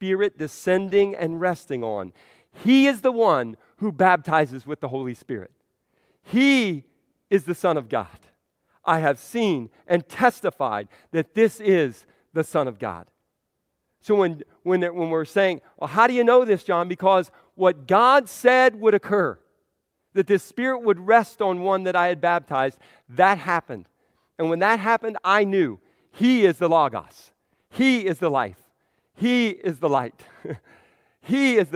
Spirit descending and resting on, he is the one who baptizes with the Holy Spirit. He is the Son of God. I have seen and testified that this is the Son of God. So when, when, when we're saying, well, how do you know this, John? Because what God said would occur, that this Spirit would rest on one that I had baptized, that happened. And when that happened, I knew He is the Logos, He is the life, He is the light, He is the